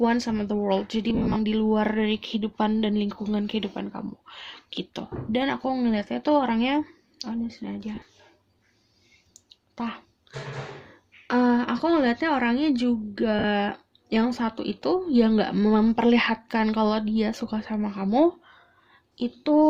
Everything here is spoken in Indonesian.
one sama the world jadi memang di luar dari kehidupan dan lingkungan kehidupan kamu gitu dan aku ngelihatnya tuh orangnya oh di sini aja tah uh, aku ngelihatnya orangnya juga yang satu itu yang nggak memperlihatkan kalau dia suka sama kamu itu